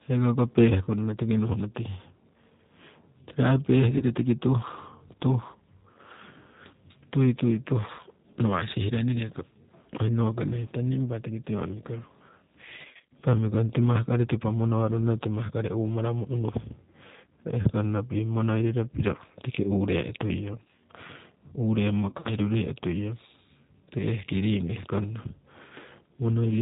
Hekoko peh kunno tiki nuh nutihe, piro aii pehkiro tiki tuh, tuh nawa' sihiro eneke ko noki nokihe tong nii impa tiki tiwo mikong impa mikong timah kori tipo momno runno timah kori umaramo unuhe. Ehkonno piing monoiriro piro tiki uree tuiyong, ureemo kairu reetuiyong pehkiring ehkonno monoiriro